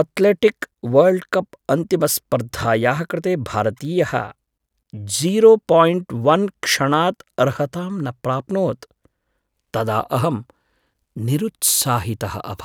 Athletic वर्ल्ड्कप्अन्तिमस्पर्धायाः कृते भारतीयः जीरो पायिण्ट् वन् क्षणात् अर्हतां न प्राप्नोत् तदा अहं निरुत्साहितः अभवम्।